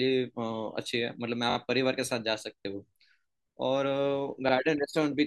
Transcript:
लिए अ, अच्छी है मतलब मैं आप परिवार के साथ जा सकते हो और गार्डन रेस्टोरेंट भी